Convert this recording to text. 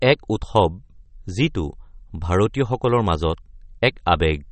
এক উৎসৱ যিটো ভাৰতীয়সকলৰ মাজত এক আৱেগ।